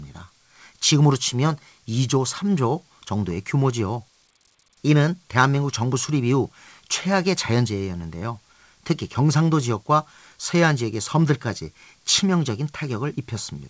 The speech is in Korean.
달합니다. 지금으로 치면 2조 3조 정도의 규모지요. 이는 대한민국 정부 수립 이후 최악의 자연재해였는데요. 특히 경상도 지역과 서해안 지역의 섬들까지 치명적인 타격을 입혔습니다.